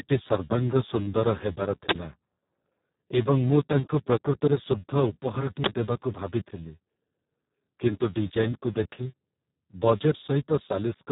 ସର୍ବାଙ୍ଗ ସୁନ୍ଦର ହେବାର ଥିଲା, ଏବଂ ମୁଁ ତାଙ୍କୁ ପ୍ରକୃତରେ ଶୁଦ୍ଧ ଉପହାରଟିଏ ଦେବାକୁ ଭାବିଥିଲି। କିନ୍ତୁ ଡିଜାଇନ୍‌କୁ ଦେଖି ବଜେଟ୍‌‌‌ ସହିତ ସାଲିସ